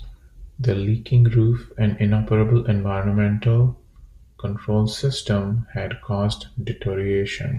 The leaking roof and inoperable environmental control system had caused deterioration.